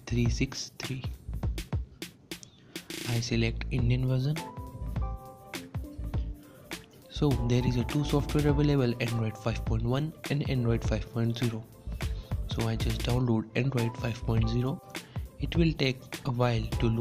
I select Indian version. So there is a two software available Android 5.1 and Android 5.0. So I just download Android 5.0. It will take a while to